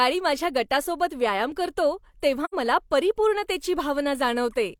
माझ्या गटासोबत व्यायाम करतो तेव्हा मला परिपूर्णतेची भावना जाणवते.